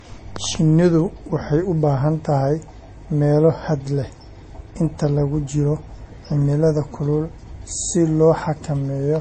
Shinnidu waxay u baahan tahay meelo hadh leh inta lagu jiro cimilada kulul si loo xakameeyo